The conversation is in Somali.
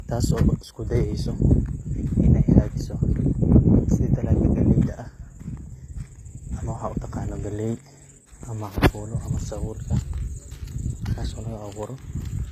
tas oo iskudayeso in ay hadiso si daladi galeyda ah ama waxaa utaqano galey ama cambulo ama sabulka, tas oo laga aburo